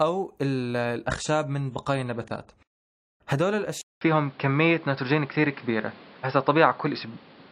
او الاخشاب من بقايا النباتات. هدول الاشياء فيهم كميه نيتروجين كثير كبيره، هسه الطبيعه كل شيء